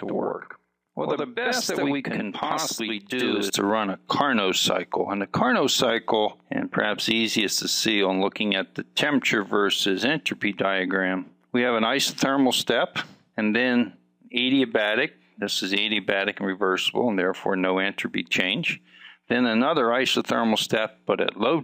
work. Well, the best that we can possibly do is to run a Carnot cycle. And the Carnot cycle, and perhaps easiest to see on looking at the temperature versus entropy diagram, we have an isothermal step, and then adiabatic. This is adiabatic and reversible, and therefore no entropy change. Then another isothermal step, but at low